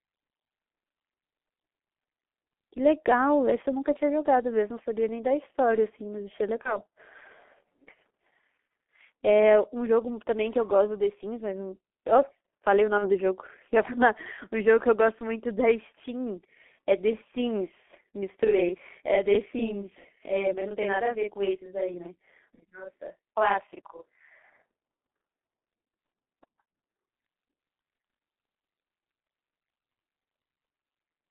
Que legal, esse eu nunca tinha jogado mesmo, não sabia nem da história, assim, mas achei legal. É um jogo também que eu gosto do The Sims, mas não. Oh, falei o nome jogo. Ia falar. Um jogo que eu gosto muito da Steam. É The Sims. Misturei. É The Sims. É, mas não tem nada a ver com esses aí, né? Mas, Nossa, clássico.